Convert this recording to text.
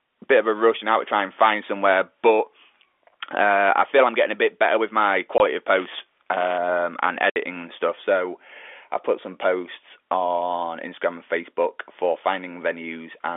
bit of a rush now to try and find somewhere, but uh, I feel I'm getting a bit better with my quality of posts um, and editing and stuff. So I've put some posts on Instagram and Facebook for finding venues